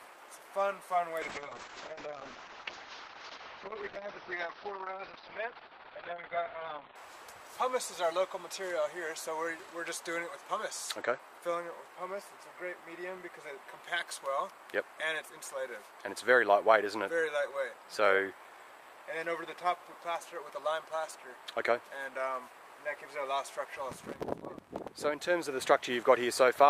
It's a fun, fun way to build. And um, so what we have is we have four rows of cement, and then we've got um, pumice is our local material here, so we're, we're just doing it with pumice. Okay. Filling it with pumice. It's a great medium because it compacts well. Yep. And it's insulative. And it's very lightweight, isn't it? Very lightweight. So and then over the top we plaster it with a lime plaster. Okay. And, um, and that gives it a lot of structural strength. Well. So in terms of the structure you've got here so far,